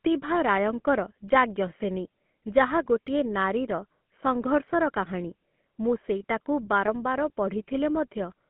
ପ୍ରତିଭା ରାୟଙ୍କର ଯାଜ୍ଞସେନୀ, ଯାହା ଗୋଟିଏ ନାରୀର ସଙ୍ଘର୍ଷର କାହାଣୀ ।ମୁଁ ସେଇଟାକୁ ବାରମ୍ବାର ପଢ଼ିଥିଲେ ମଧ୍ୟ